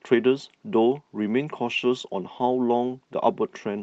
traders though remain cautious on how long the upward trend